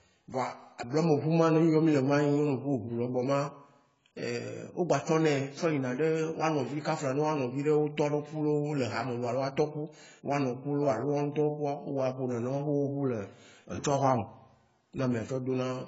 Voa ablɔmɛʋuma ne mi yɔ mí lema enyi nyɔnuʋu eʋu lɔgbɔma, o gba tsɔnɛ tsɔ yina ɖe woa nɔvi, kafla ne woa nɔvi ɖe wo tɔ ɖe ku loo ole hame alo woa tɔ ku woa nɔ ku alo woa ŋtɔwo kua, o gbava yi ƒona nene ƒe ʋu le tsɔxɔa me ne amea tsɔ dona